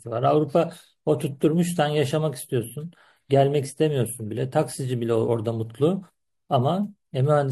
var. Avrupa o tutturmuş sen yaşamak istiyorsun. Gelmek istemiyorsun bile. Taksici bile orada mutlu ama e, mühendise